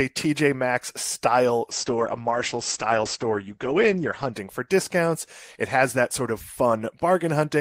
a TJ Maxx style store, a Marshall style store. You go in, you're hunting for discounts. It has that sort of fun bargain hunting.